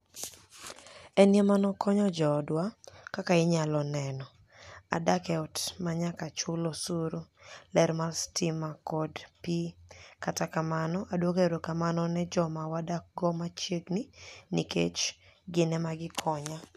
Eni ema ni e okoniyo joodwa, kaka iniyalo ni eno, adak e ot maniyaka chul osuru, ler mar sitima kod pi, Kata kamano, adwoko erokamano ni e joma wadakgo machiegnii, niikech gini ema gikoniya.